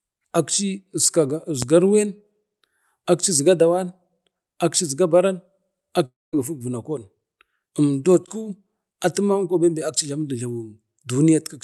akci izgarwen, akci izga dawan, akci izga bəran, akci gifik vanakon umdot ku akci manko akci Jlamudu Jlawuk duiyat